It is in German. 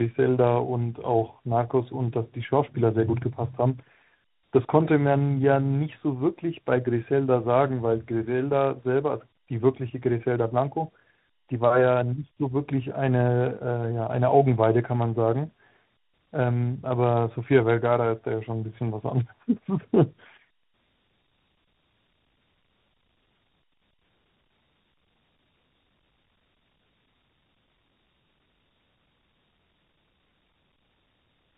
Griselda und auch Narcos und dass die Schauspieler sehr gut gepasst haben. Das konnte man ja nicht so wirklich bei Griselda sagen, weil Griselda selber, also die wirkliche Griselda Blanco, die war ja nicht so wirklich eine, äh, ja, eine Augenweide, kann man sagen. Ähm, aber Sofia Vergara ist da ja schon ein bisschen was anderes.